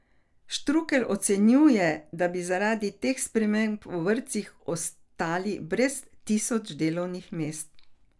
Štrukelj ocenjuje, da bi zaradi teh sprememb v vrtcih ostali brez tisoč delovnih mest.